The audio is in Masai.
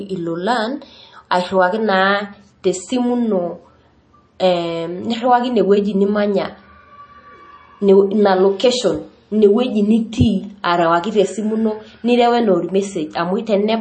lolan niriwaki e niriwaki inewueji nimanya, niriwaki ina location inewueji nitii nireu anaa ormesej amu tenebaiki